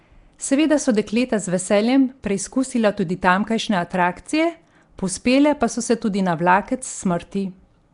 Seveda so dekleta z veseljem preizkusila tudi tamkajšnje atrakcije, povzpele pa so se tudi na vlakec smrti.